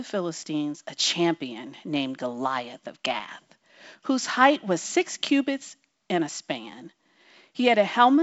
Philistines a champion named Goliath of Gath, whose height was six cubits and a span. He had a helmet